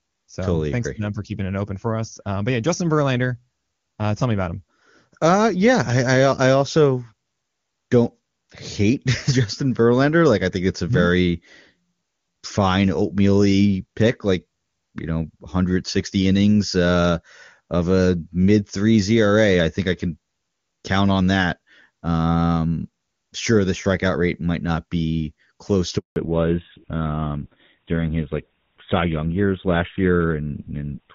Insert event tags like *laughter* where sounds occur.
So totally thanks agree. to them for keeping it open for us. Uh, but yeah, Justin Verlander, uh, tell me about him. Uh, yeah, I, I, I also don't hate *laughs* Justin Verlander. Like, I think it's a mm-hmm. very mm-hmm. fine oatmeal pick. Like, you know, 160 innings. Uh, of a mid three ZRA. I think I can count on that. Um, sure, the strikeout rate might not be close to it was um, during his like Cy Young years last year and in